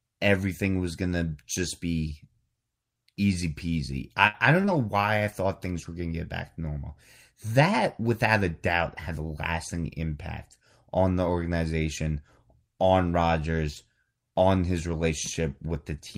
everything was gonna just be easy peasy. I, I don't know why I thought things were gonna get back to normal. That, without a doubt, had a lasting impact on the organization, on Rodgers, on his relationship with the